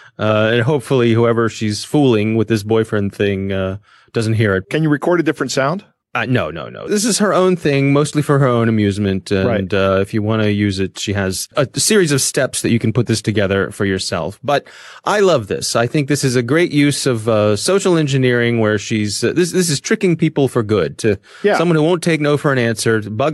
uh, and hopefully whoever she's fooling with this boyfriend thing uh, doesn't hear it. Can you record a different sound? Uh, no, no, no. This is her own thing, mostly for her own amusement. And right. uh, if you want to use it, she has a series of steps that you can put this together for yourself. But I love this. I think this is a great use of uh, social engineering, where she's uh, this. This is tricking people for good. To yeah. someone who won't take no for an answer, bug